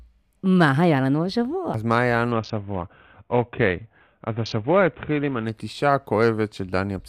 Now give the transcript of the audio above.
מה היה לנו השבוע? אז מה היה לנו השבוע? אוקיי, אז השבוע התחיל עם הנטישה הכואבת של דני